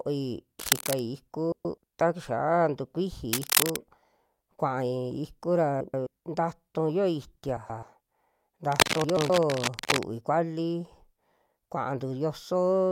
looi xikai iku ta kixiaa ntukuiji iku, kuai iku ra ntatuu yoo itia, ntatu yoo kuvi kuali kuantuu yoso